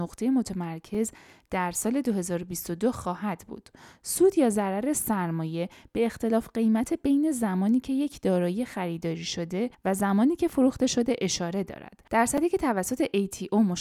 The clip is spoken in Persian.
نقطه متمرکز در سال 2022 خواهد بود. سود یا ضرر سرمایه به اختلاف قیمت بین زمانی که یک دارایی خریداری شده و زمانی که فروخته شده اشاره دارد. درصدی که توسط ATO